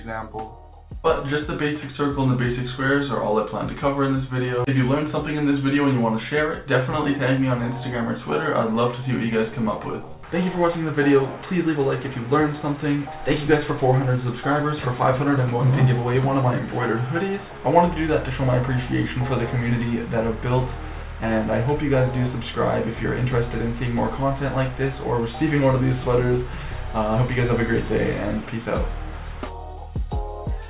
example. But just the basic circle and the basic squares are all I plan to cover in this video. If you learned something in this video and you want to share it, definitely tag me on Instagram or Twitter. I'd love to see what you guys come up with. Thank you for watching the video. Please leave a like if you learned something. Thank you guys for 400 subscribers. For 500, I'm going to give away one of my embroidered hoodies. I wanted to do that to show my appreciation for the community that I've built. And I hope you guys do subscribe if you're interested in seeing more content like this or receiving one of these sweaters. Uh, I uh, hope you guys have a great day and peace out.